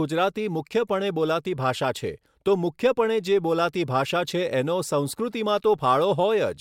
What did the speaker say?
ગુજરાતી મુખ્યપણે બોલાતી ભાષા છે તો મુખ્યપણે જે બોલાતી ભાષા છે એનો સંસ્કૃતિમાં તો ફાળો હોય